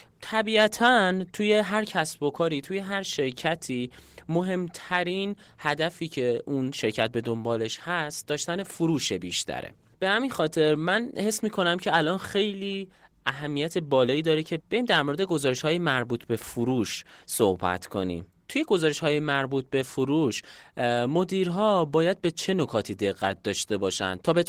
طبیعتا توی هر کسب و کاری توی هر شرکتی مهمترین هدفی که اون شرکت به دنبالش هست داشتن فروش بیشتره به همین خاطر من حس میکنم که الان خیلی اهمیت بالایی داره که بیم در مورد گزارش های مربوط به فروش صحبت کنیم توی گزارش های مربوط به فروش مدیرها باید به چه نکاتی دقت داشته باشند تا